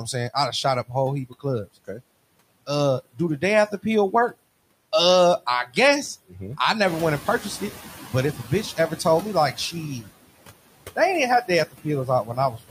I'm saying? I shot up a whole heap of clubs. Okay. Uh, do the day after pill work? Uh, I guess. Mm-hmm. I never went and purchased it. But if a bitch ever told me like she, they ain't had have day after pills out when I was fucking